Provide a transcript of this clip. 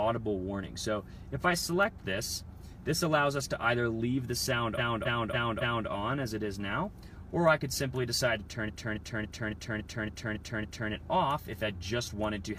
audible warning. So if I select this, this allows us to either leave the sound on as it is now, or I could simply decide to turn it off if I just wanted to